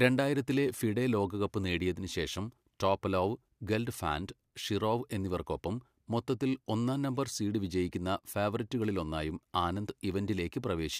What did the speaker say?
രണ്ടായിരത്തിലെ FIDE ലോകകപ്പ് നേടിയതിന് ശേഷം, ടോപലോവ്, ഗെൽഫാൻഡ്, ഷിറോവ് എന്നിവർക്കൊപ്പം മൊത്തത്തിൽ ഒന്നാം നമ്പർ സീഡ് വിജയിക്കുന്ന ഫേവറിറ്റുകളിലൊന്നായും ആനന്ദ് ഇവന്റിലേക്ക് പ്രവേശിച്ചു.